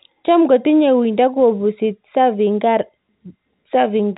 Cham kotinye uindo kobuusi Tsavingrai